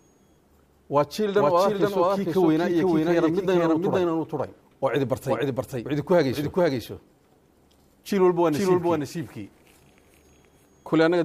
waa jiil dhan oo aad arkayso kii ka weynaa iyo kii ka yara midna u turayn oo cidi bartay oo cidi ku hagayso jiil walba waa nasiibkii